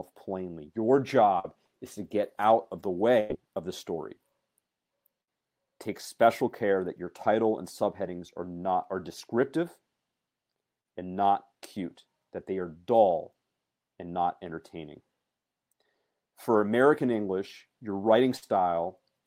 plainly. Your job is to get out of the way of the story. Take special care that your title and subheadings are not are descriptive and not cute, that they are dull and not entertaining. For American English, your writing style